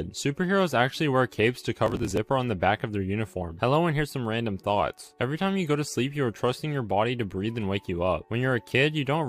Superheroes actually wear capes to cover the zipper on the back of their uniform. Hello and here's some random thoughts. Every time you go to sleep you are trusting your body to breathe and wake you up. When you're a kid you don't